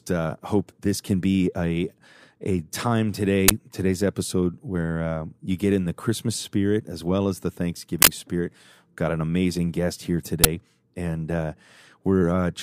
uh, hope this can be a a time today, today's episode, where uh, you get in the Christmas spirit as well as the Thanksgiving spirit. Got an amazing guest here today, and uh, we're uh,